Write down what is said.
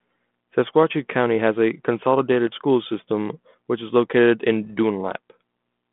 Sequatchie County has a consolidated school system which is located in Dunlap.